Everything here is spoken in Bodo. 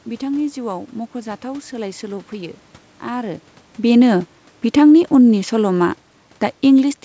बिथांनि जिउआव मख'जाथाव सोलाय सोल' फैयो आरो बेनो बिथांनि उननि सल'मा दि इंग्लिश